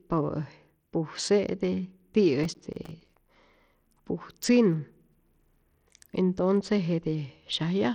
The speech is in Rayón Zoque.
tzyäkpapä' puj se'te ti'yäk pujtzinu, entonce jete syajyajpa,